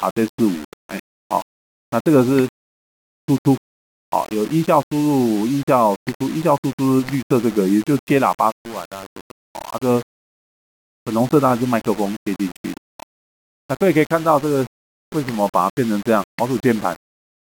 ，r 这四五的，哎，好，那这个是输出。好，有音效输入、音效输出、音效输出绿色这个，也就接喇叭出来，大概这个。哦，它的粉红色大概是麦克风接进去的。那各位可以看到这个，为什么把它变成这样？滑鼠键盘，